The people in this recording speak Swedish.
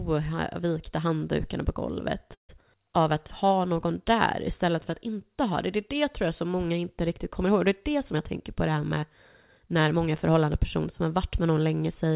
ovikta handdukarna på golvet, av att ha någon där istället för att inte ha det. Det är det tror jag som många inte riktigt kommer ihåg. Det är det som jag tänker på det här med när många förhållande personer som har varit med någon länge säger